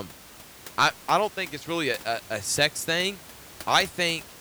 I I don't think it's really a, a, a sex thing. I think